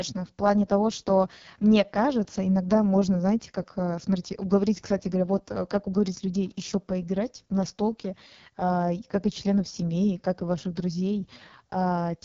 в плане того, что мне кажется, иногда можно, знаете, как, э, смотрите, уговорить, кстати говоря, вот э, как уговорить людей еще поиграть на столке, а, как и членов семьи, как и ваших друзей, а,